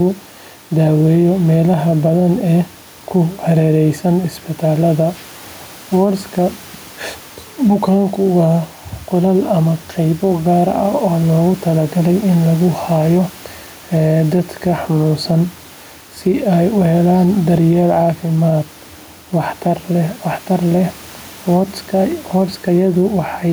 daweeyo meelaha badan ee ku hareeraysan isbitaallada waards-ka bukaanku waa qolal ama qaybo gaar ah oo loogu talagalay in lagu hayo dadka xanuunsanaya si ay u helaan daryeel caafimaad waxtar lehwaards-yadu waxay